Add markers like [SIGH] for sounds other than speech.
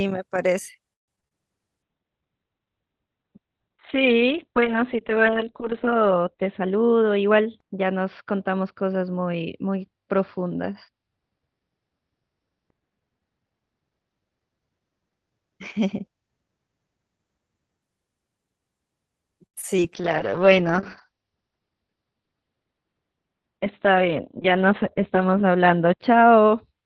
me parece. Sí, bueno, si te veo en el curso, te saludo. Igual ya nos contamos cosas muy, muy profundas. [LAUGHS] Sí, claro. Bueno, está bien. Ya nos estamos hablando. Chao.